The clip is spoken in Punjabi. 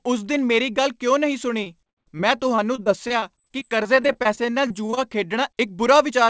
ਉਸ ਦਿਨ ਮੇਰੀ ਗੱਲ ਕਿਉਂ ਨਹੀਂ ਸੁਣੀ? ਮੈਂ ਤੁਹਾਨੂੰ ਦੱਸਿਆ ਕਿ ਕਰਜ਼ੇ ਦੇ ਪੈਸੇ ਨਾਲ ਜੂਆ ਖੇਡਣਾ ਇੱਕ ਬੁਰਾ ਵਿਚਾਰ